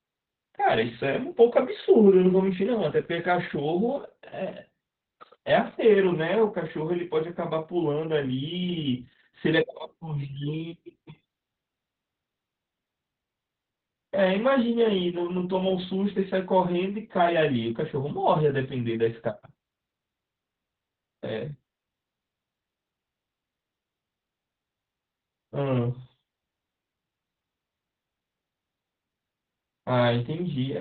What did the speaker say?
Cara, isso é um pouco absurdo, eu não vou mentir não, até porque cachorro é É arteiro, né? O cachorro ele pode acabar pulando ali, se ele acabar fugindo. É, imagine aí, não, não toma um susto e sai correndo e cai ali. O cachorro morre a depender da escada. É. Hum. Ah, entendi.